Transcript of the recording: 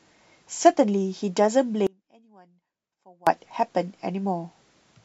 certainly he doesn't blame what happened anymore